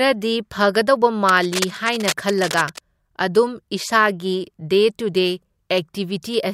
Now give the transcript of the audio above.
ꯈꯔꯗꯤ ꯐꯪꯒꯗꯧꯕ ꯃꯥꯜꯂꯤ ꯍꯥꯢꯅ ꯈꯜꯂꯒ ꯑꯗꯨꯝ ꯏꯁꯥꯒꯤ ꯗꯦ ꯇꯨ ꯗꯦ ꯑꯦꯛꯇꯤꯕꯤꯇꯤ